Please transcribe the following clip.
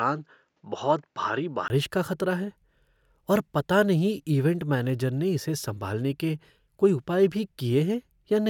दौरान बहुत भारी बारिश का खतरा है और पता नहीं इवेंट मैनेजर ने इसे सँभालने के कोई उपाय भी किए हैं या